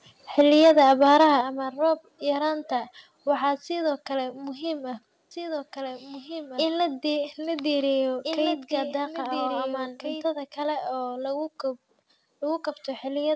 xiliyada abaaraha ama rob yaranta waxaa sidokale muhiim ah in ladhiiriyo keydka daqaaa ama cuntada kale oo lugu qabto xiliyada